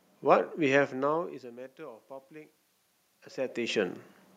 what we have now is a matter of public